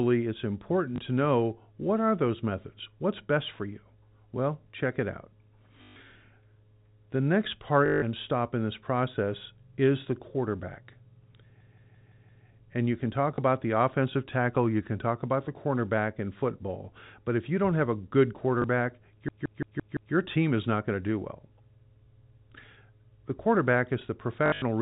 it's important to know what are those methods? What's best for you? Well, check it out. The next part and stop in this process is the quarterback. And you can talk about the offensive tackle, you can talk about the cornerback in football, but if you don't have a good quarterback, your team is not going to do well the quarterback is the professional